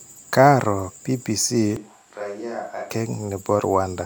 Kaaro BBC raia akeng nepo Rwanda.